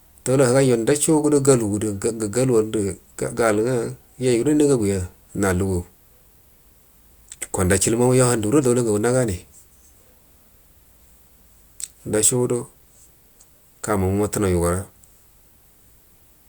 daula higaija ndasha gudo gatu du galuwaldu gal nga yoyu gudo nagaguya na lugu kwanda chiluma ma yo handu guda daula ngagu ngaga yini ndashodo kamungu mumantu nau yu gora